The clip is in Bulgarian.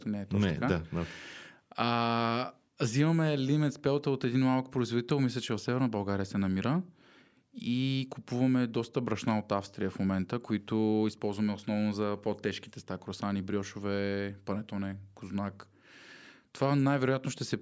не е точно не, така. Да, да. А, взимаме лимен спелта от един малък производител, мисля, че в Северна България се намира и купуваме доста брашна от Австрия в момента, които използваме основно за по-тежките стакросани, кросани, бриошове, панетоне, кознак, това най-вероятно ще се